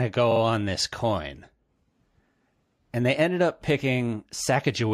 to go on this coin and they ended up picking Sacagawea.